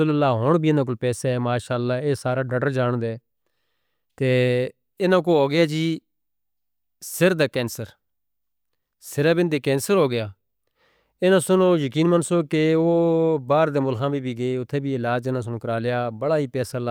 ہون بھی این کول پیسہ ہے۔ ماشاءاللہ یہ سارا ڈٹر جان دے۔ اینوں کو ہو گیا جی سر دا کینسر۔ سر ببندے کینسر ہو گیا۔ اینوں سنو یقین منسو کہ وہ بار دے ملہبی بھی گئے۔ اتھے بھی علاج اینوں سنو کرا لیا۔ بڑا ہی پیسہ